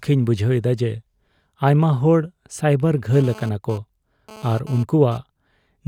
ᱫᱩᱠᱷᱤᱧ ᱵᱩᱡᱷᱮᱫᱟ ᱡᱮ ᱟᱭᱢᱟ ᱦᱚᱲ ᱥᱟᱭᱵᱟᱨ ᱜᱷᱟᱹᱞ ᱟᱠᱟᱱᱟ ᱠᱚ ᱟᱨ ᱩᱝᱠᱩᱣᱟᱜ